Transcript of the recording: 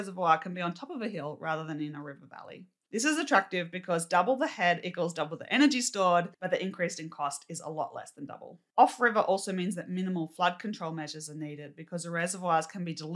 reservoir can be on top of a hill rather than in a river valley. This is attractive because double the head equals double the energy stored, but the increase in cost is a lot less than double. Off river also means that minimal flood control measures are needed because the reservoirs can be